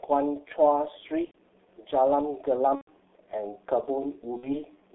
Guan Chuan Street Jalan Gelam and Kebun Ubi